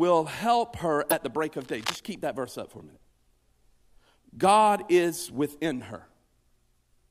will help her at the break of day. Just keep that verse up for a minute. God is within her